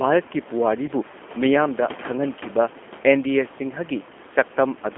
ꯚꯥꯔꯠꯀꯤ ꯄꯨꯋꯥꯔꯤꯕꯨ ꯃꯤꯌꯥꯝꯗ ꯈꯪꯍꯟꯈꯤꯕ ꯑꯦꯟꯗꯤꯌꯦ ꯁꯤꯡꯍꯒꯤ ꯁꯛꯇꯝ ꯑꯗꯨ